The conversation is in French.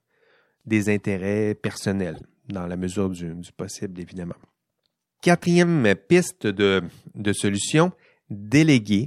des intérêts personnels, dans la mesure du, possible, évidemment. Quatrième piste de, de solution, déléguer.